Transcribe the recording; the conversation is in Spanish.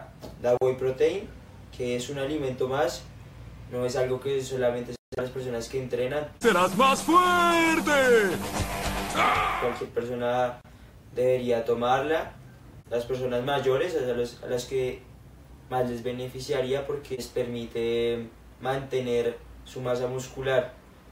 la whey protein, que es un alimento más, no es algo que solamente las personas que entrenan. ¡Serás más fuerte! cualquier persona debería tomarla. Las personas mayores, a, las que más les beneficiaría porque les permite mantener su masa muscular